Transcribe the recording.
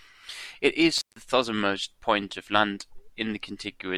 It is southernmost point of land in the contiguous